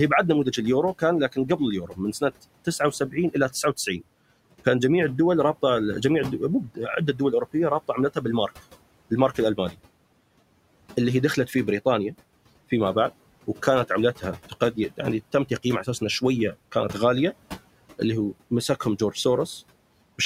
هي بعد نموذج اليورو كان لكن قبل اليورو من سنه 79 الى 99 كان جميع الدول رابطه جميع عده دول اوروبيه رابطه عملتها بالمارك المارك الالماني اللي هي دخلت فيه بريطانيا فيما بعد وكانت عملتها تقدي يعني تم تقييمها على اساس انها شويه كانت غاليه اللي هو مسكهم جورج سورس